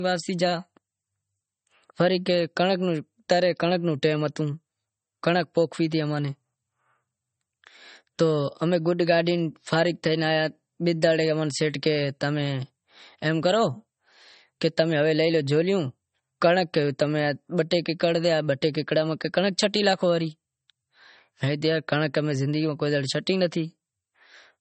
واپسی وری اتا رے کنڑنک روں ٹیم ہتو، کنڑنک پوکھنووی ہتی ماں نیں تو گڈ کاڈھے فارغ تھے آیا بئے دہاڑے اماں نیں سیٹھ کہے امیں ایم کرو کہ تمیں لئے لو جھولی بہ ٹے ایکڑ میں تمیں کنڑنک چھٹی ناکھو وری، ہوے کنڑنک تو زندگی میں امیں شٹی نتھی